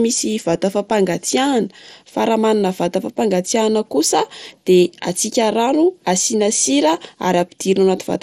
misy vata fampangatsiahana. Fa raha manana vata fampangatsiahana kosa de atsiaka rano, asiana sira, ary ampidirina anaty vata